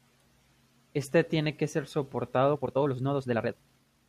Este tiene que ser soportado por todos los nodos de la red.